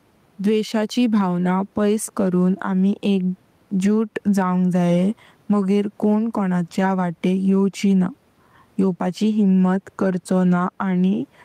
द्वेषाची भावना पैस करुन आमी एकजूट जाउँग जाई मगेऱ कोण कोणाच्या वाटेक योवपाची हिम्मत करचो ण्हा आणी